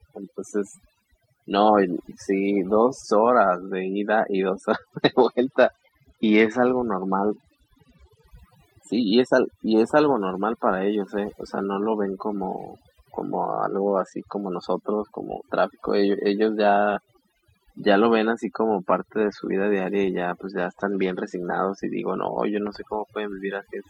Entonces, no, y- sí, dos horas de ida y dos horas de vuelta. Y es algo normal, sí, y es, al- y es algo normal para ellos, ¿eh? O sea, no lo ven como, como algo así como nosotros, como tráfico. Ellos, ellos ya ya lo ven así como parte de su vida diaria y ya pues ya están bien resignados y digo, no, yo no sé cómo pueden vivir así, en